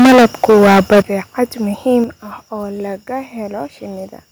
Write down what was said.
Malabku waa badeecad muhiim ah oo laga helo shinnida.